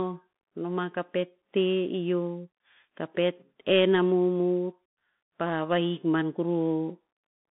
Noma ka pet te ihio ka pet en na momor, pa vahik ban kuru